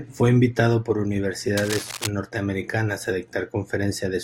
fue invitado por universidades norteamericanas a dictar conferencias de